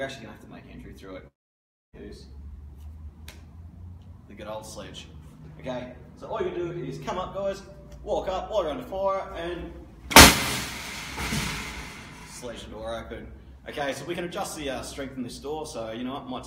actually gonna have to make entry through it. gonna use. The good old sledge. Okay, so all you do is come up guys, walk up, while you're on the fire, and selection, door open. okay, so we can adjust the uh, strength in this door, so you know it might